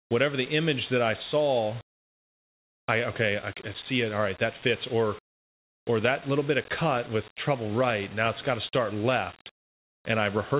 whatever the image that i saw i okay I see it all right that fits or or that little bit of cut with trouble right, now it's got to start left. And I rehearse